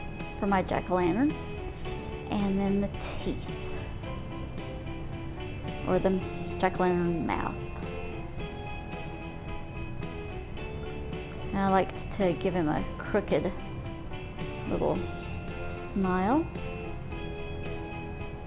for my jack-o'-lantern. And then the teeth. Or the jack-o'-lantern mouth. And I liked to give him a crooked little smile.